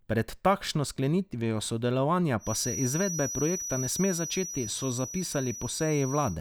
Pred takšno sklenitvijo sodelovanja pa se izvedbe projekta ne sme začeti, so zapisali po seji vlade.